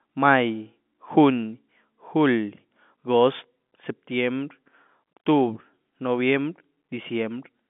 mai, juny, july, gost, septiembr, oc'tubr, noviembr, diciembr.